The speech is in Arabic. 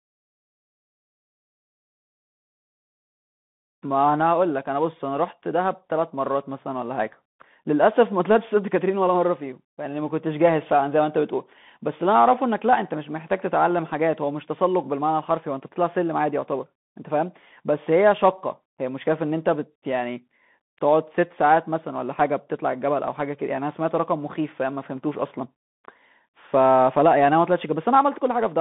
ما انا هقول لك انا بص انا رحت دهب ثلاث مرات مثلا ولا حاجه للاسف ما طلعتش سانت كاترين ولا مره فيهم يعني ما كنتش جاهز فعلا زي ما انت بتقول بس اللي انا اعرفه انك لا انت مش محتاج تتعلم حاجات هو مش تسلق بالمعنى الحرفي هو انت بتطلع سلم عادي يعتبر انت فاهم بس هي شاقه هي مشكله في ان انت بت يعني تقعد ست ساعات مثلا ولا حاجه بتطلع الجبل او حاجه كده يعني انا سمعت رقم مخيف فاهم ما فهمتوش اصلا ف... فلا يعني انا ما طلعتش كده بس انا عملت كل حاجه في دهب